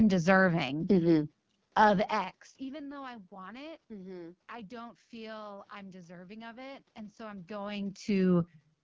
undeserving mm-hmm. of X, even though I want it. Mm-hmm. I don't feel I'm deserving of it. And so I'm going to